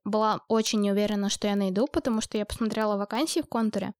была очень не уверена, что я найду, потому что я посмотрела вакансии в контуре,